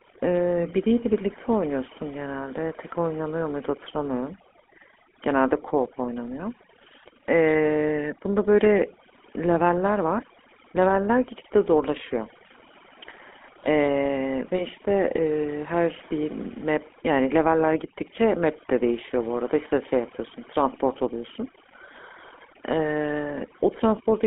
e, biriyle birlikte oynuyorsun genelde. Tek oynanıyor muydu hatırlamıyorum. Genelde co-op oynanıyor. Ee, bunda böyle leveller var. Leveller gitgide zorlaşıyor. Ee, ve işte e, her bir map yani leveller gittikçe map de değişiyor bu arada. İşte şey yapıyorsun, transport oluyorsun. Ee, o transporta